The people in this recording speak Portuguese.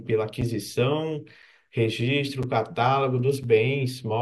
pela aquisição, registro, catálogo dos bens